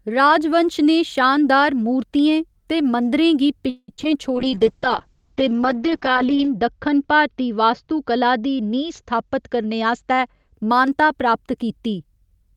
राजवंश ने शानदार मूर्तियें ते मंदरें गी पिच्छें छोड़ी दित्ता, ते मध्यकालीन दक्खन भारती वास्तुकला दी नींह् स्थापत करने आस्तै मानता प्राप्त कीती।